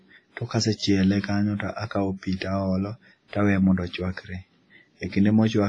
tok kasechiele kanyo to akawo pi taolo, taweye mondo chwakre. E kinde mochwakre